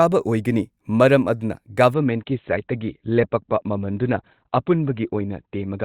ꯑꯣꯏꯒꯅꯤ ꯃꯔꯝ ꯑꯗꯨꯅ ꯒꯣꯚꯔꯃꯦꯟꯠꯀꯤ ꯁꯥꯏꯠꯇꯒꯤ ꯂꯦꯞꯄꯛꯄ ꯃꯃꯟꯗꯨꯅ ꯑꯄꯨꯟꯕꯒꯤ ꯑꯣꯏꯅ ꯇꯦꯝꯃꯒ